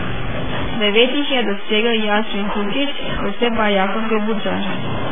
Devet jih je dosegel Jasmih Hukić, osem pa Jaka Klobučar.